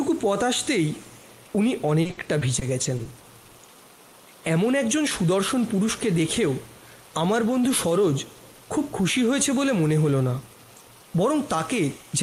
পথ আসতেই উনি অনেকটা ভিজে গেছেন এমন একজন সুদর্শন পুরুষকে দেখেও আমার বন্ধু সরোজ খুব খুশি হয়েছে বলে মনে হলো না বরং তাকে